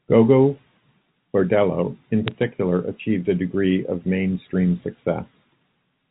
Gogol Bordello, in particular, achieved a degree of mainstream success.